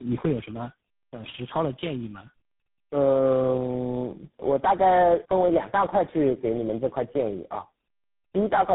你会有什么呃实操的建议吗？嗯，我大概分为两大块去给你们这块建议啊。第一大块